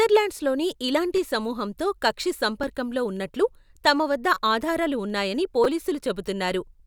నెదర్లాండ్స్లోని ఇలాంటి సమూహంతో కక్షి సంపర్కంలో ఉన్నట్లు తమ వద్ద ఆధారాలు ఉన్నాయని పోలీసులు చెబుతున్నారు.